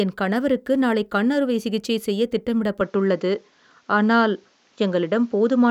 என் கணவருக்கு நாளை கண் அறுவை சிகிச்சை செய்ய திட்டமிடப்பட்டுள்ளது, ஆனால் எங்களிடம் போதுமான